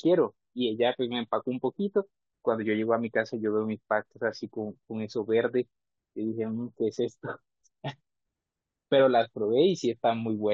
quiero, y ella pues me empacó un poquito, cuando yo llego a mi casa yo veo mis pastas así con, con eso verde, y dije, "Mm, ¿qué es esto? Pero las probé y sí están muy